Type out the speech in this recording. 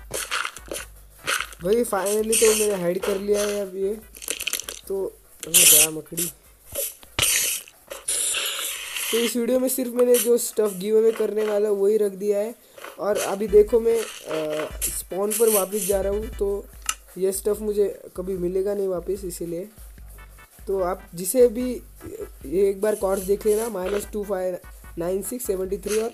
भाई फाइनली तो मैंने हाइड कर लिया है अब ये तो गया मकड़ी तो इस वीडियो में सिर्फ मैंने जो स्टफ़ गिव अवे करने वाला वही रख दिया है और अभी देखो मैं स्पॉन पर वापस जा रहा हूँ तो ये स्टफ़ मुझे कभी मिलेगा नहीं वापस इसीलिए तो आप जिसे भी ये एक बार कॉर्स देख लेना minus two five nine six seventy three और